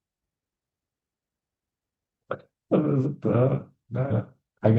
بالظبط اه لا لا.